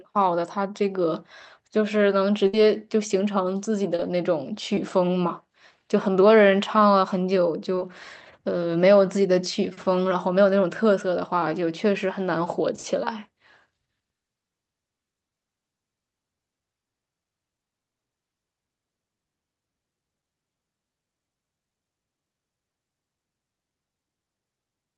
好的，他这个就是能直接就形成自己的那种曲风嘛。就很多人唱了很久就，呃，没有自己的曲风，然后没有那种特色的话，就确实很难火起来。